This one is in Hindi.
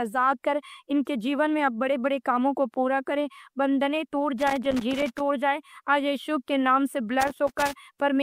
आज़ाद कर इनके जीवन में आप बड़े बड़े कामों को पूरा करें बंधने टूट जाए जंजीरें टूट जाए आज यीशु के नाम से ब्लस होकर